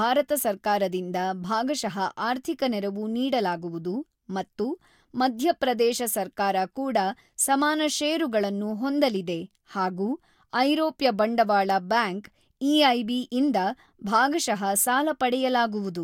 ಭಾರತ ಸರ್ಕಾರದಿಂದ ಭಾಗಶಃ ಆರ್ಥಿಕ ನೆರವು ನೀಡಲಾಗುವುದು ಮತ್ತು ಮಧ್ಯಪ್ರದೇಶ ಸರ್ಕಾರ ಕೂಡ ಸಮಾನ ಷೇರುಗಳನ್ನು ಹೊಂದಲಿದೆ ಹಾಗೂ ಐರೋಪ್ಯ ಬಂಡವಾಳ ಬ್ಯಾಂಕ್ ಇಐಬಿ ಯಿಂದ ಭಾಗಶಃ ಸಾಲ ಪಡೆಯಲಾಗುವುದು.